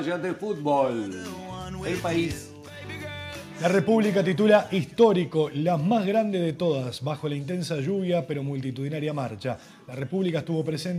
de Fútbol. El país. La República titula Histórico, la más grande de todas, bajo la intensa lluvia pero multitudinaria marcha. La República estuvo presente